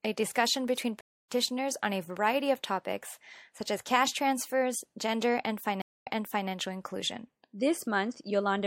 a discussion between practitioners on a variety of topics such as cash transfers, gender, and financial inclusion. This month, Yolanda